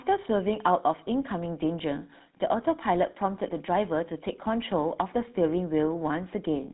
after swerving out of incoming danger the autopilot prompted the driver to take control of the steering wheel once again